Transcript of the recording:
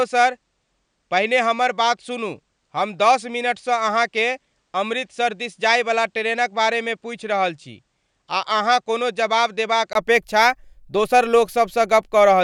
Sir! पहिने हमर बात सुनू हम दश मिनटसँ अहाँकेँ अमृतसर दिस जायवला ट्रेनक बारेमे पूछि रहल छी आ अहाँ कोनो जवाब देबाक अपेक्षा दोसर लोकसबसँ गप कऽ रहल